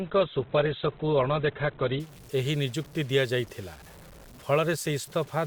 ସୁପାରିଶକୁ ଅଣଦେଖା କରି ଏହି ନିଯୁକ୍ତି ଦିଆଯାଇଥିଲା, ଫଳରେ ସେ ଇସ୍ତଫା